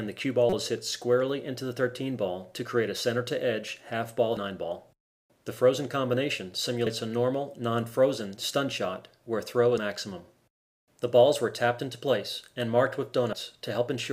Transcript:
the cue ball is hit squarely into the 13 ball to create a center-to-edge half-ball 9 ball. The frozen combination simulates a normal, non-frozen stun shot where throw is maximum. The balls were tapped into place and marked with donuts to help ensure